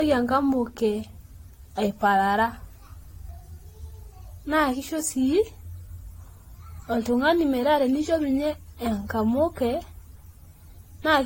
enkamuke aipara na kisho si oltungani metaa tenishop enkamuke na